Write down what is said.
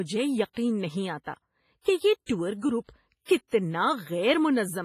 مجھے یقین نہیں آتا کہ یہ ٹور گروپ کتنا غیر منظم